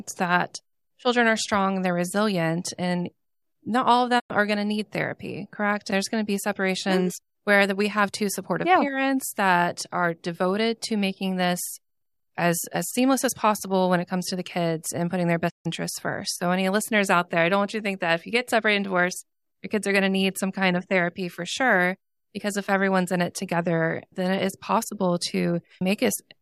that children are strong, they're resilient, and not all of them are going to need therapy, correct? There's going to be mm-hmm. separations mm-hmm. where we have two supportive yeah. parents that are devoted to making this as as seamless as possible when it comes to the kids and putting their best interests first. So any listeners out there, I don't want you to think that if you get separated and divorced, your kids are going to need some kind of therapy for sure because if everyone's in it together, then it is possible to make it